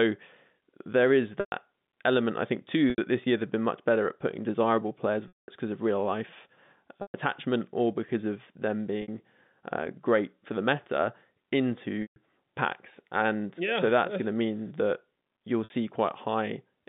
there is that element I think too that this year they've been much better at putting desirable players, it's because of real life. Uh, attachment or because of them being uh, great for the meta into packs. And yeah, so that's, going to mean that you'll see quite high